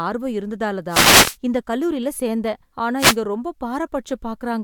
ஆர்வம் இருந்ததாலதான் இந்த கல்லூரில சேர்ந்தேன்... ஆனா இங்க ரொம்ப பாரபட்சம் பாக்கறாங்க